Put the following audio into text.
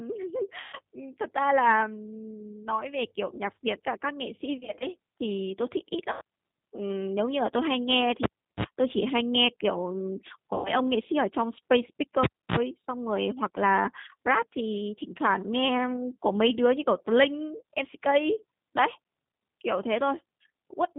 Ừ, Thật ra là ừm, nói về kiểu nhạc Việt và các nghệ sĩ Việt ấy thì tôi thích ít lắm. Ừm, Nếu như là tôi hay nghe tôi chỉ hay nghe kiểu ừm, của ông nghệ sĩ ở trong Space Speaker thôi. Xong rồi hoặc là rap thì thỉnh thoảng nghe của mấy đứa như kiểu Tờ Linh, MCK. Đấy, kiểu thế thôi. Quất